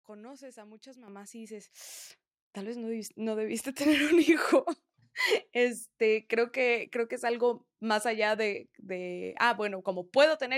conoces a muchas mamás y dices, ah, tal vez no, debiste, no debiste tener un hijo. Este, creo que, creo que es algo más allá de, de, ah, bueno, como puedo tener